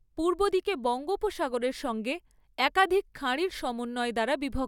পূর্বদিকে বঙ্গোপসাগরের সঙ্গে একাধিক খাঁড়ির সমন্বয় দ্বারা বিভক্ত।